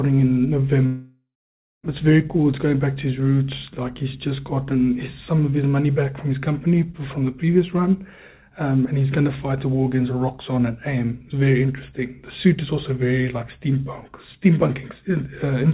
starting in November. it's very cool. It's going back to his roots. Like he's just gotten his, some of his money back from his company from the previous run, um, and he's going to fight a war against Roxxon and AIM. It's very interesting. The suit is also very like steampunk, steampunking uh,